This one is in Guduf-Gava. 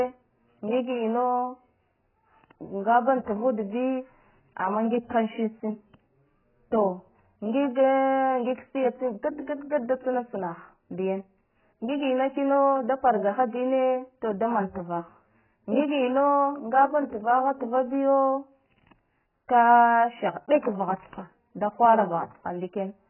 ngig yina ngaba tuvud bi amma ngig kamshi tsin, to ngige ngig siya tsin dag gad gad tsnatsnaha da yan ina kino da pargaha dine, to da man tvaha ngiyina ngaba tvahatva biyo ka shaɓek vaha tsha da hwara vaha tsha ndiken,